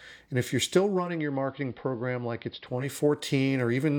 And if you're still running your marketing program like it's 2014 or even